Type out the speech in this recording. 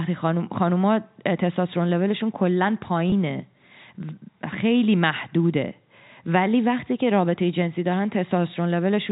وقتی خانوم خانوما تستوسترون لولشون کلا پایینه خیلی محدوده ولی وقتی که رابطه جنسی دارن تستوسترون لولشون